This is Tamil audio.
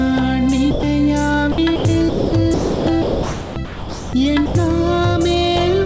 நினையாவிடு என்ன மேல்